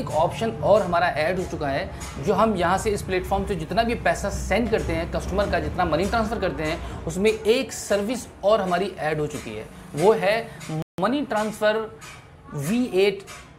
option और हमारा add हो चुका है जो हम यहाँ से इस प्लेटफॉर्म से जितना भी पैसा सेंड करते हैं कस्टमर का जितना मनी ट्रांसफ़र करते हैं उसमें एक सर्विस और हमारी ऐड हो चुकी है वो है मनी ट्रांसफ़र वी एट